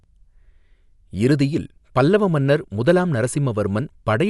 இறுதியில் பல்லவ மன்னர் முதலாம் நரசிம்மவர்மன்